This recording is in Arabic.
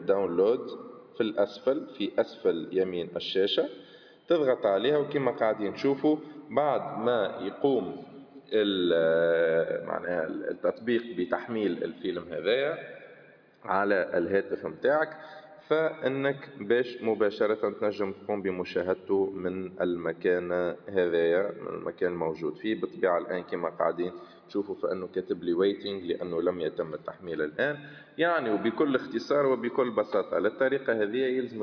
داونلود في الاسفل في اسفل يمين الشاشه تضغط عليها وكما قاعدين نشوفوا بعد ما يقوم معناها التطبيق بتحميل الفيلم هذايا على الهاتف متاعك فانك باش مباشرة تنجم تقوم بمشاهدته من المكان هذايا من المكان الموجود فيه بالطبيعة الان كما قاعدين تشوفوا فانه كاتب لي ويتنج لانه لم يتم التحميل الان يعني وبكل اختصار وبكل بساطة للطريقة هذه يلزمك